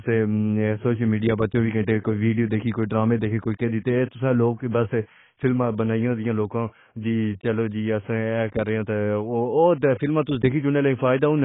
تساں چووی گھنٹے ڈرامے تے ویڈیوز دیکھدے رہو۔ ایہہ ساڈا وقت ضائع کرݨ دا طریقہ اے۔ لوک فلمیں بݨاؤندے نیں تے اساں صرف ݙیکھݨ والے بݨ کے رہ گئے ہیں۔ فائدہ تاں اوہناں